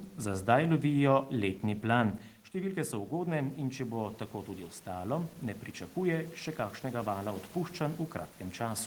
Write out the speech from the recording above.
za zdaj lovijo letni plan, številke so ugodne in če bo tako tudi ostalo, ne pričakuje še kakšnega vala odpuščanj v kratkem času.